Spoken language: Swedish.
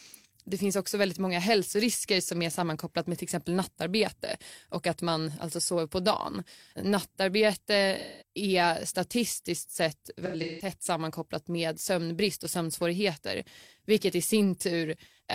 det finns också väldigt många hälsorisker som är sammankopplat med till exempel nattarbete och att man alltså sover på dagen. Nattarbete är statistiskt sett väldigt tätt sammankopplat med sömnbrist och sömnsvårigheter, vilket i sin tur